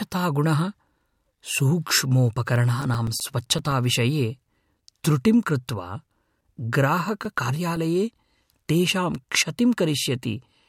स्वच्छतागणः सूक्ष्मोपकरणानां स्वच्छताविषये त्रुटिं कृत्वा ग्राहककार्यालये तेषां क्षतिं करिष्यति